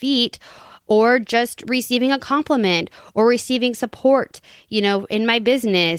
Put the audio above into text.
feet, or just receiving a compliment or receiving support, you know, in my business,